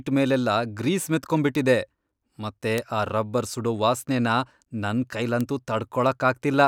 ಮೇಲೆಲ್ಲ ಗ್ರೀಸ್ ಮೆತ್ಕೊಂಬಿಟಿದೆ.. ಮತ್ತೆ ಆ ರಬ್ಬರ್ ಸುಡೋ ವಾಸ್ನೆನ ನನ್ ಕೈಲಂತೂ ತಡ್ಕೊಳಕ್ಕಾಗ್ತಿಲ್ಲ.